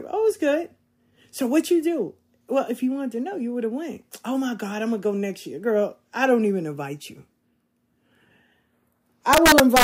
Oh, it was good. So what you do? Well, if you wanted to know, you would have went. Oh my God, I'm gonna go next year. Girl, I don't even invite you. I will invite